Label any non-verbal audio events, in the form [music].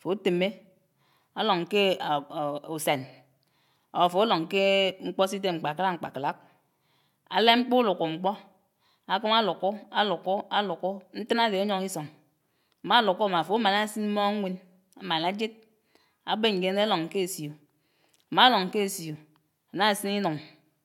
áfò témé álóñ ké [hesitation] usán or áfòlóñ kéé mkpó sídé mkpákálák mkpákálák, álád mkpó ulukó mkpó ákám'álukó, álukó, álukó, ñtán ádé áyóñ ísóñ. Am'álukó ámá áfò ámáná ásin mmóñ ñwén, ámál'ájéd, ábén ñjén álóñ k'ésio. Amálóñ k'ésio, ánásín ínuñ,